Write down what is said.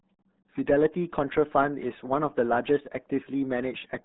Fidelity Contrafund is one of the largest actively managed